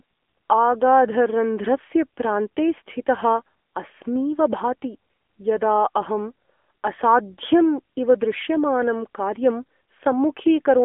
अगाधरन्ध्रस्य प्रान्ते स्थितः अस्मीव भाति यदा अहम् असाध्यम् इव दृश्यमानं कार्यं सम्मुखीकरोमि।